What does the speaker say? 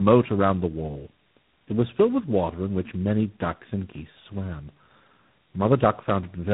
moat around the wall. It was filled with water in which many ducks and geese swam. Mother Duck found it very